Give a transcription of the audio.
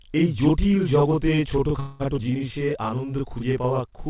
এই জটিল জগতে ছোটখাটো জিনিসে আনন্দ খুঁজে পাওয়া খুব